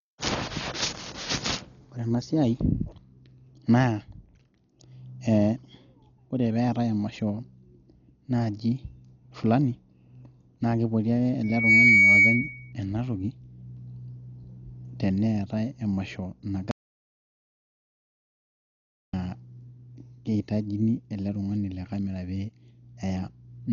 ore ena siai naa ee ore peetay emasho naaji fulani naa kipoti ake ele tung'ani openy ena toki tenetay emasho nagira naa keitajini ele tung'ani le camera pee eya